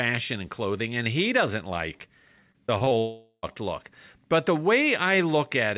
fashion and clothing, and he doesn't like the whole untucked look. But the way I look at